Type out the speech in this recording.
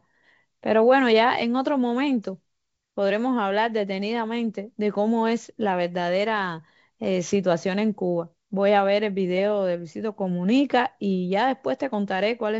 Pero bueno, ya en otro momento podremos hablar detenidamente de cómo es la verdadera eh, situación en Cuba. Voy a ver el video de Luisito Comunica y ya después te contaré cuál es